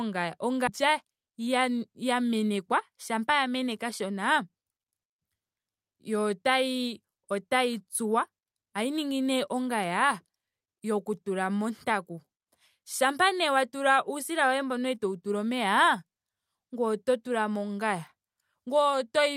mongaya. Ongaya iilya ya- ya menekwa shampa ya mene kashona. yo otayi tsuwa tsuwa. Ohayi ningi nee ongaya yoku tula montaku. Shampa nee wa tula uusila woye mbono etowu tula omeya. ngoye oto tulamo ongaya. ngoye oto yi